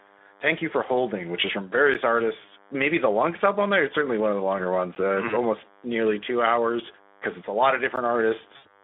Thank You for Holding, which is from various artists. Maybe the longest album on there. It's certainly one of the longer ones. Uh, mm. It's almost nearly two hours because it's a lot of different artists.